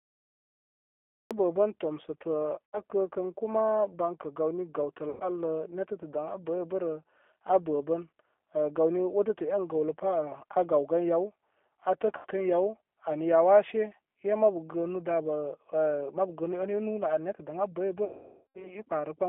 abəbən tomsətə kə kən kuma baŋkə gawni gawtəl allə nettətə daŋ a bəybəbərə a bəbən gawni odətə en gəwlə pa a gawgan yaw a təkə tən yaw ani washe e mabu gənu dabə a mabu gənu enn wunə ar nettə bəybərə i ɓarə ɓan